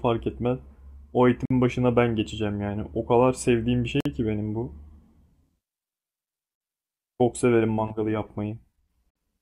fark etmez. O etin başına ben geçeceğim yani. O kadar sevdiğim bir şey ki benim bu. Çok severim mangalı yapmayı.